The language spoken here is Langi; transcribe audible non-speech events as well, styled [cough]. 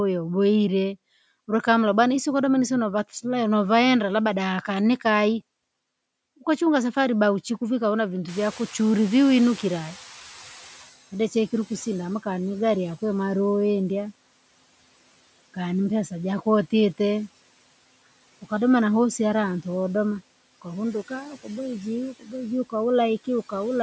boya uboile, ulikamula banisiko doma [unintelligible] novaenda labda dakanikai. Ukachunga safari bauchiko kuvi kaona vintu vyako uchuri vii winukirae, adechekire ukusinda amakani nigari yakwima ruindya, kani mpesa jakutite ukadoma hosi ya harantu udoma, ukahunduka ukabweiji ukabweiji ukaulaiki